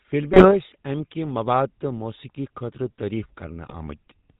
فلمہِ ٲسۍ أمۍ کہ مَواد تہٕ موسیٖقی خٲطرٕ تعریٖف کَرنہٕ آمٕتۍ۔